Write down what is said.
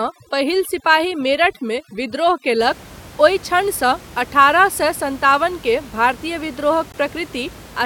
पहिल सिपाही मेरठमे विद्रोह कयलक, ओहि क्षणसँ अठारह सए सन्तावन के भारतीय विद्रोहक प्रकृति आ